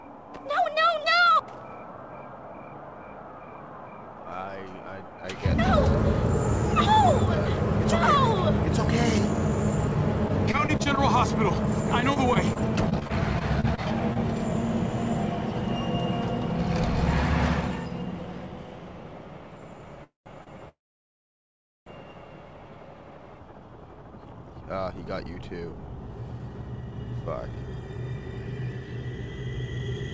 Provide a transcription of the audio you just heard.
no, no! I... I... I get No! It. No! It's okay. No! It's okay. County General Hospital. I know the way. Ah, uh, he got you too. Fuck.